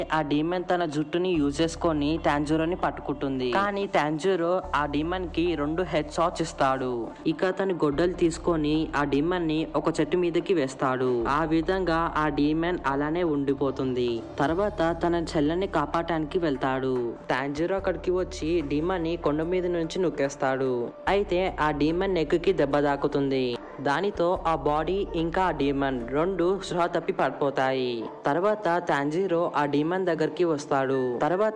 ఆ డీమన్ తన జుట్టుని యూజ్ చేసుకొని ని పట్టుకుంటుంది కానీ టాంజూరో ఆ డీమన్ కి రెండు హెడ్ షాట్స్ ఇస్తాడు ఇక తన గొడ్డలు తీసుకొని ఆ డీమన్ ని ఒక చెట్టు మీదకి వేస్తాడు ఆ విధంగా ఆ డీమన్ అలానే ఉండిపోతుంది తర్వాత తన చెల్లెని కాపాడటానికి వెళ్తాడు టాంజూరో అక్కడికి వచ్చి డీమన్ ని కొండ మీద నుంచి నొక్కేస్తాడు అయితే ఆ డీమన్ నెక్కి దెబ్బ తాకుతుంది దానితో ఆ బాడీ ఇంకా ఆ డీమన్ రెండు సృహ తప్పి పడిపోతాయి తర్వాత తాంజీరో ఆ డీమన్ దగ్గరికి వస్తాడు తర్వాత